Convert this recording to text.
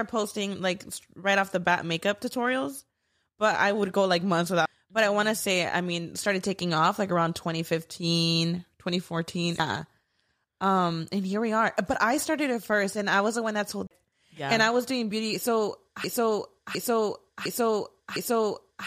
posting like right off the bat makeup tutorials, but I would go like months without But I want to say, I mean, started taking off like around 2015, 2014. yeah. Um, and here we are. But I started it first and I was the one that told it. Yeah. And I was doing beauty. So